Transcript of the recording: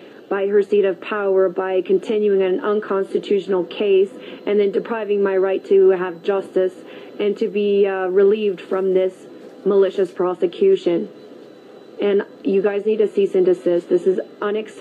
by her seat of power by continuing an unconstitutional case and then depriving my right to have justice and to be uh, relieved from this malicious prosecution and you guys need to cease and desist. This is